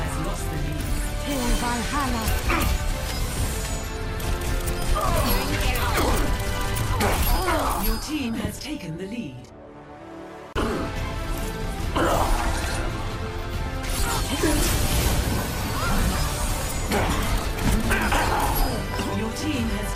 has lost the lead. Your team has taken the lead. Your team has